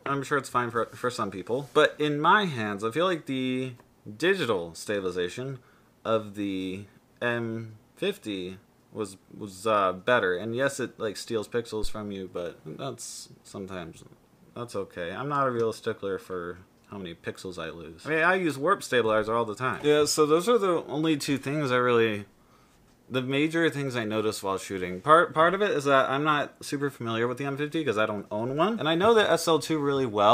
I'm sure it's fine for, for some people. But in my hands, I feel like the digital stabilization of the M50 was was uh, better. And yes, it like steals pixels from you, but that's sometimes that's okay. I'm not a real stickler for how many pixels I lose. I mean, I use warp stabilizer all the time. Yeah, so those are the only two things I really the major things I notice while shooting. Part part of it is that I'm not super familiar with the M50 because I don't own one, and I know the SL2 really well.